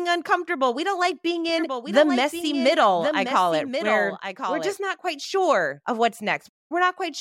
uncomfortable. We don't like being in the messy middle, I call it, where we're just not quite sure of what's next. We're not quite